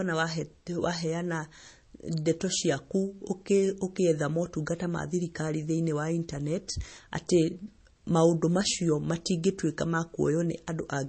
kana waheyana ndeto ciaku ũgĩetha maũndũ mathirikari thĩinĩ wa intanet, atĩ maũndũ macio matingĩtuĩka makuoywo nĩ andũ angĩ,